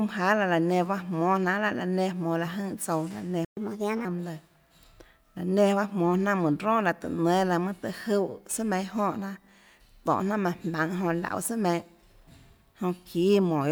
manâ jahà laã laå nenã bahâ jmónâ jnanhà laã nenã jmonå láhåjønè tsouã laã nenã jmonå ziánâ jnanà mønâ lùã laå nenã jmonå jnanà jmánhå ronà tùhå nénâ laã mønâ tøhê júhã sùà meinhâ jonè jnanà tónhå jnanà mùnã jmaønhå jonã lauê sùà meinhâ jonã çíâ mónå